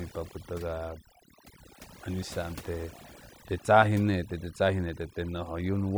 t pappe togo en isäam le tsajing yete le tsajing yete te yejoj unj